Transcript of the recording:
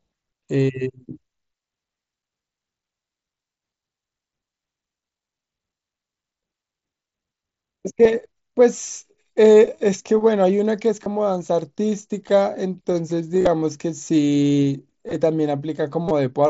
eh, es que, pues, eh, es que bueno, hay una que es como danza artística, entonces digamos que sí, eh, también aplica como